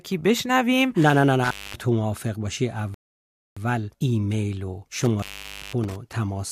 بشنویم نه نه نه نه تو موافق باشی اول ایمیل و و تماس